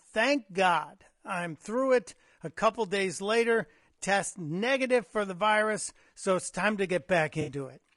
thank God I'm through it. A couple days later, test negative for the virus, so it's time to get back into it.